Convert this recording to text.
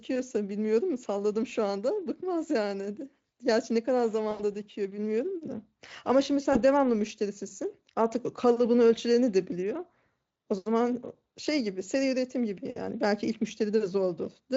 dikiyorsa bilmiyorum salladım şu anda bıkmaz yani. Gerçi ne kadar zamanda dikiyor bilmiyorum da. Ama şimdi sen devamlı müşterisisin. Artık kalıbını ölçülerini de biliyor. O zaman şey gibi seri üretim gibi yani belki ilk müşteri de zordur değil